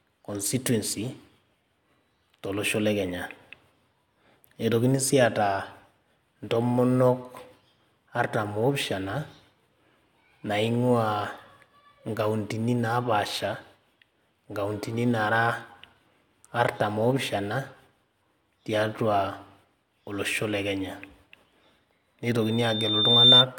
constituency tolosho le kenya etokini sii aata intomonok artam opishana naing'ua inkauntini napaasha inkauntini nara artam opishana tiatua olosho le kenya neitokini agelu iltung'anak